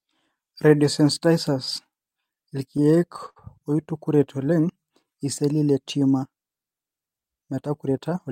Radiosensitizers:ilkeek oitukuret oleng iseli le tumor metakureta